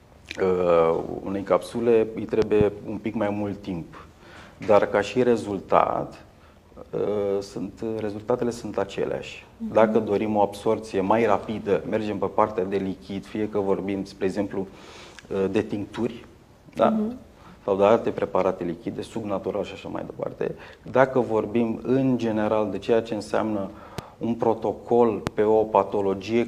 Uh, unei capsule îi trebuie un pic mai mult timp dar ca și rezultat, ă, sunt, rezultatele sunt aceleași. Mhm. Dacă dorim o absorție mai rapidă, mergem pe partea de lichid, fie că vorbim, spre exemplu, ă, de tincturi, da? uh-huh. sau de alte preparate lichide, subnatural și așa mai departe. Dacă vorbim în general de ceea ce înseamnă un protocol pe o patologie